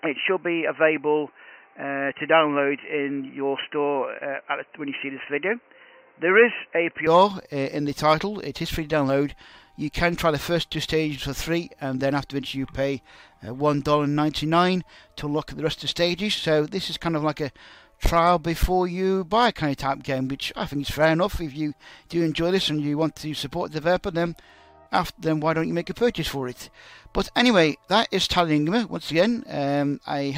Eh? It should be available uh, to download in your store uh, at, when you see this video. There is APR uh, in the title. It is free to download you can try the first two stages for free, and then after which you pay uh, $1.99 to look at the rest of the stages. So this is kind of like a trial before you buy kind of type game, which I think is fair enough. If you do enjoy this and you want to support the developer, then after then why don't you make a purchase for it? But anyway, that is Tile Enigma once again. Um, I